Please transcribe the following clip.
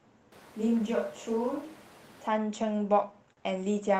Ling Geok Choon Tan Cheng Bock and Li